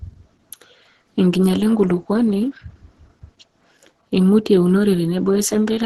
enkinyiala e nkulukuani imutie kuna ore tenebau esaa empirare